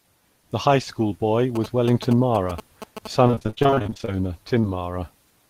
The high school boy was Wellington Mara, son of the Giants owner Tim Mara.